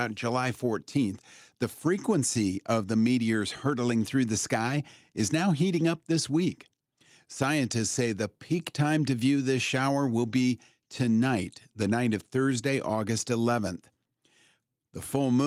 about July 14th, the frequency of the meteors hurtling through the sky is now heating up this week. Scientists say the peak time to view this shower will be tonight, the night of Thursday, August 11th. The full